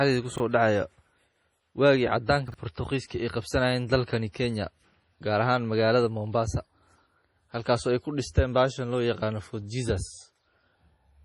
kusoodacaya waagi cadaanka portugis ka ey kaqbsanaye dalkani Kenya gaar aahn magaalada Mombaasa halkasi ey kudisteen bahashaan loyaqaana Fort jesus.